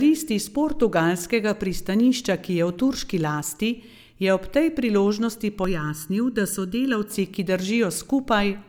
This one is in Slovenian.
iz portugalskega pristanišča, ki je v turški lasti, je ob tej priložnosti pojasnil, da so delavci, ki držijo skupaj,